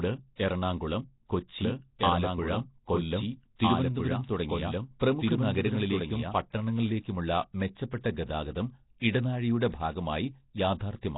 എറണാകുളം, കൊച്ചി, ആലപ്പുഴ, കൊല്ലം, തിരുവനന്തപുരം തുടങ്ങിയ പ്രമുഖ നഗരങ്ങളിലേക്കും പട്ടണങ്ങളിലേക്കും ഉള്ള മെച്ചപ്പെട്ട ഗതാഗതം ഇടനാഴിയുടെ ഭാഗമായി യാഥാർഥ്യമാകും.